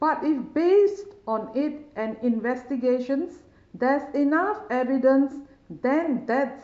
but if based on it and investigations there's enough evidence then that's